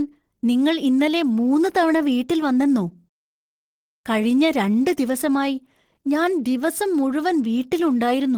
നിങ്ങൾ ഇന്നലെ മൂന്ന് തവണ വീട്ടിൽ വന്നെന്നോ ? കഴിഞ്ഞ രണ്ട് ദിവസമായി ഞാൻ ദിവസം മുഴുവൻ വീട്ടിലുണ്ടായിരുന്നു